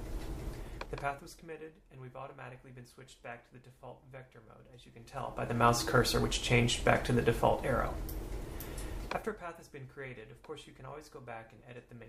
The path was committed, and we've automatically been switched back to the default vector mode, as you can tell by the mouse cursor which changed back to the default arrow. After a path has been created, of course you can always go back and edit the main